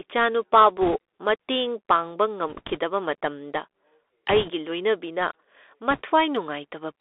ꯏꯆꯥꯅꯨꯄꯥꯕꯨ ꯃꯇꯦꯡ ꯄꯥꯡꯕ ꯉꯝꯈꯤꯗꯕ ꯃꯇꯝꯗ ꯑꯩꯒꯤ ꯂꯣꯏꯅꯕꯤꯅ ꯃꯊꯋꯥꯏ ꯅꯨꯉꯥꯏꯇꯕ